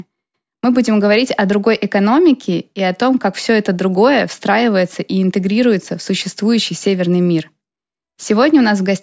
— мы будем говорить о другой экономике и о том, как все это другое встраивается и интегрируется в существующий северный мир. Сегодня у нас в